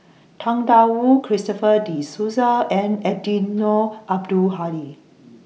Tang DA Wu Christopher De Souza and Eddino Abdul Hadi